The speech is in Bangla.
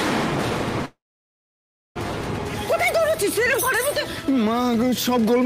কোথায় দৌড়চ্ছিস এরকম মা সব গোলমাল